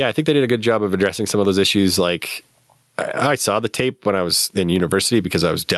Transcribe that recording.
yeah, I think they did a good job of addressing some of those issues, like I saw the tape when I was in university because I was